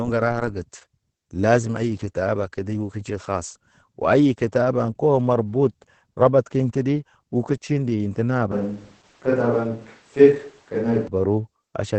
tuŋga ra raget. Lazim ay ke tahaba kedi yu keji has. Way ke taaba̰ ko marbud, rabat keɲ tedi. Uku tʃendi inte na bene, ketaban fik, kenek baru, aʃan